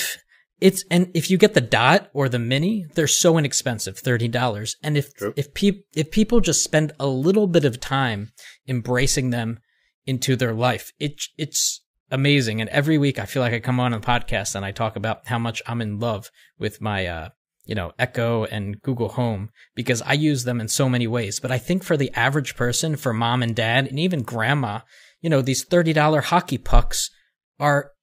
it's and if you get the dot or the mini they're so inexpensive $30 and if True. if pe- if people just spend a little bit of time embracing them into their life it it's amazing. And every week I feel like I come on a podcast and I talk about how much I'm in love with my, uh, you know, Echo and Google Home because I use them in so many ways. But I think for the average person, for mom and dad, and even grandma, you know, these $30 hockey pucks are